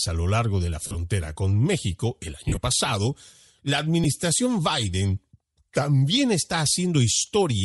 a lo largo de la frontera con México el año pasado, la administración Biden también está haciendo historia